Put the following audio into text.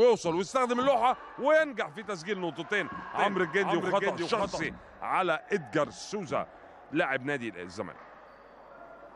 ويوصل ويستخدم اللوحة وينجح في تسجيل نقطتين عمرو الجندي وخطأ شخصي على إدجار سوزا لاعب نادي الزمالك